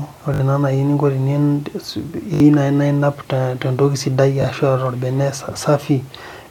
eyieu naaa naji naa inap tentoki sidai ashu torbene safi